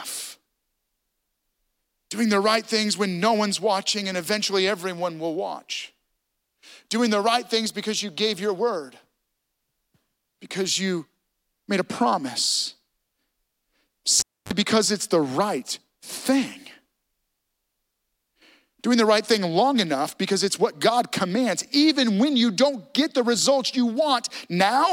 enough. Doing the right things when no one's watching and eventually everyone will watch. Doing the right things because you gave your word, because you made a promise, simply because it's the right thing. Doing the right thing long enough because it's what God commands, even when you don't get the results you want now